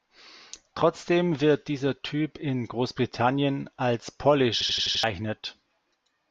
Trotzdem wird dieser Typ in Großbritannien als „Polish“ bezeichnet.